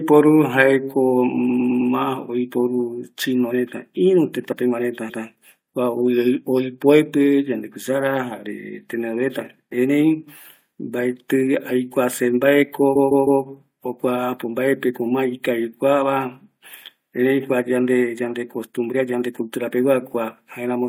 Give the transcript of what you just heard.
tembiporu jaeko mas oiporu chino reta, kua oipoepɨ yande cuchara, jare tenedor reta, erei se maetɨ aikua mbaepeko kua mas ikaviva, erei kua yande cultura pegua kua, jaeramo